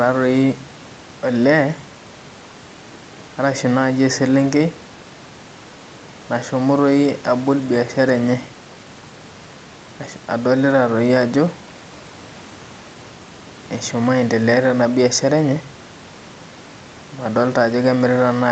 olee ashu eselenkei nashomo abol biashara enye adolta ajo eshomo aendelea tenabiashara enye adolta ajo emirita